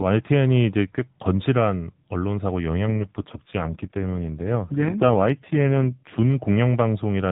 YTN이 이제 꽤 건실한 언론사고 영향력도 적지 않기 때문인데요. 네. 일단 YTN은 준 공영 방송이라는